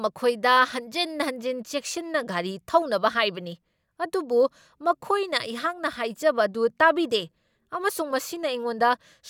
ꯃꯈꯣꯏꯗ ꯍꯟꯖꯤꯟ ꯍꯟꯖꯤꯟ ꯆꯦꯛꯁꯤꯟꯅ ꯒꯥꯔꯤ ꯊꯧꯅꯕ ꯍꯥꯏꯕꯅꯤ, ꯑꯗꯨꯕꯨ ꯃꯈꯣꯏꯅ ꯑꯩꯍꯥꯛꯅ ꯍꯥꯏꯖꯕ ꯑꯗꯨ ꯇꯥꯕꯤꯗꯦ ꯑꯃꯁꯨꯡ ꯃꯁꯤꯅ ꯑꯩꯉꯣꯟꯗ